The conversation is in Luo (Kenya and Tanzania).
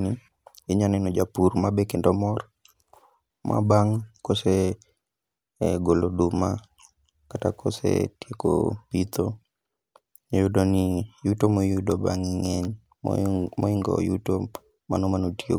ni, inya neno japur ma be kendo mor. Ma bang' kose golo oduma, kata kosetieko pitho, iyudo ni yuto moyudo bang'e ng'eny moingo yuto mano manotiyogo